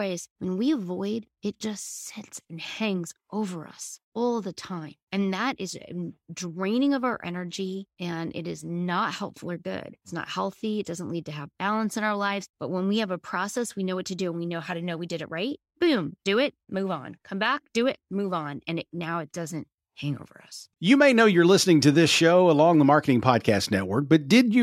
when we avoid, it just sits and hangs over us all the time. And that is um, draining of our energy and it is not helpful or good. It's not healthy. It doesn't lead to have balance in our lives. But when we have a process, we know what to do and we know how to know we did it right. Boom, do it, move on. Come back, do it, move on. And it, now it doesn't us. You may know you're listening to this show along the Marketing Podcast Network, but did you